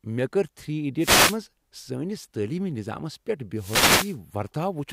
مےٚ كٔر "three idiots" منٛز سانس تعلیمی نِظامس پیٹھ بے حرمتی ورتاو وچھُن